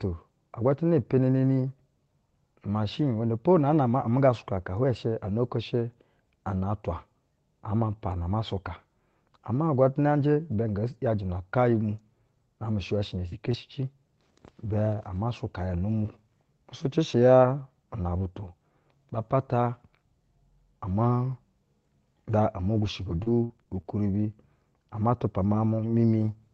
agwatana mpeneneni umashin iwɛnɛ po unaa na ma, umu ga sukaka hwɛɛ shɛ ana oko shɛ ana atwa aa ma pana ama suka, ama agwatana njɛ ibɛ nga ‘iyajɛ una ukanyɛ ma namɛ shɛywa shɛ na shi keshici ibɛ ama suka ya una ma, nsucɛ ya una butu. Ba pata ama nda omu gwushigo du ukwuribi ama tupa miauɧ mu mi nu